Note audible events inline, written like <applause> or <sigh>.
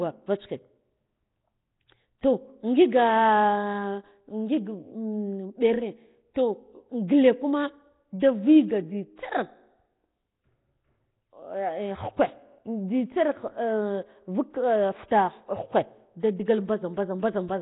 gwachke toh ngiga ngig <hesitation> ɓere toh ngile kuma da viga jzitsa rar <hesitation> ghikwe jzitsarar <hesitation> vuka flute ghikwe da digal mbazha mbazha mbzha mbazha